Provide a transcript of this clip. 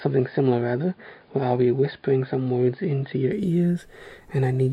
something similar rather, where I'll be whispering some words into your ears, and I need